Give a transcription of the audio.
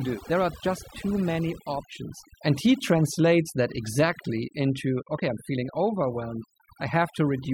do. There are just too many options. And he translates that exactly into okay, I'm feeling overwhelmed. I have to reduce